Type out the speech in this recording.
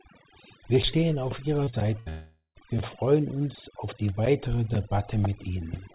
Wir stehen auf Ihrer Seite, wir freuen uns auf die weitere Debatte mit Ihnen!